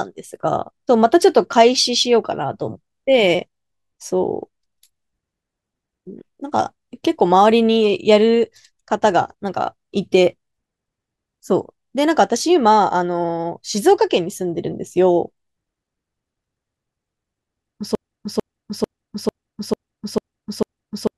んですが、そう、またちょっと開始しようかなと思って、そう。なんか、結構周りにやる方が、なんか、いて、そう。で、なんか私今、あの、静岡県に住んでるんですよ。そ